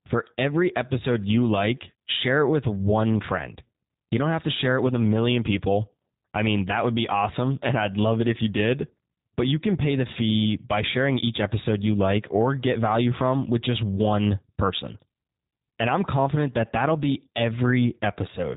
For every episode you like, share it with one friend. You don't have to share it with a million people. I mean, that would be awesome, and I'd love it if you did. But you can pay the fee by sharing each episode you like or get value from with just one person. And I'm confident that that'll be every episode.